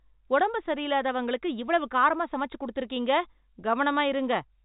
உடம்பு சரியில்லாதவங்களுக்கு இவ்வளவு காரமா சமச்சு கொடுத்துருக்கீங்க. கவனமா இருங்க.